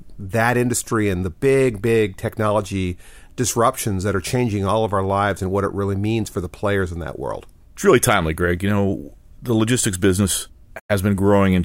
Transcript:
that industry and the big, big technology disruptions that are changing all of our lives and what it really means for the players in that world. It's really timely, Greg. You know, the logistics business has been growing and